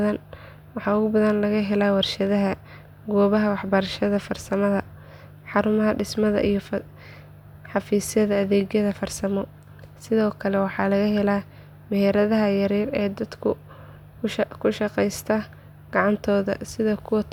waxaa ugu badan laga helaa warshadaha, goobaha waxbarashada farsamada, xarumaha dhismaha iyo xafiisyada adeegyada farsamo. Sidoo kale waxaa laga helaa meheradaha yaryar ee dadka ku shaqeysta gacantooda sida kuwa